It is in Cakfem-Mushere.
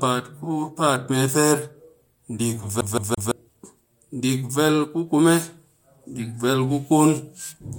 dick ku paat mee fire dick kun ku kume dick vel dick kun,